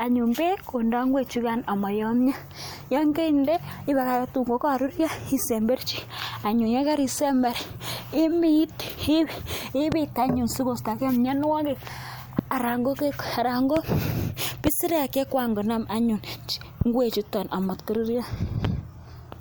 anyun bek konda ingwek chugan amayamia yangaindee ibakakte tun yangagorurio isemberchi anyun yangarisember bit anyun sikostagei mianwagik anan ko isirek chekangonam anyun ngwek chuton amatkorurio